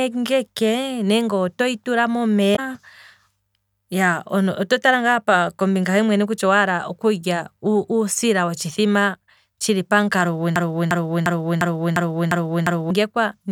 nengeke otoyi tula momeya, iyaaa, oto tala ngaa ne ngweye mwene kutya owaala okulya otshithima tshili pamukalo guni, nengekwa